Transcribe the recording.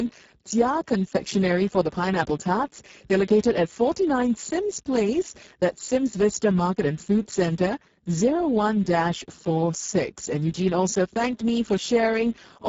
Jia Confectionery for the pineapple tarts. They're located at 49 Sims Place, that Sims Vista Market and Food Center. 01 six, And Eugene also thanked me for sharing